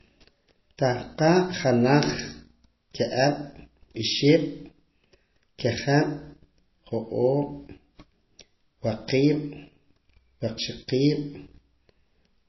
tah qa' janaj ka'ab' oxib' ka'jab' jo'oob' waqiib' waqxaqiib'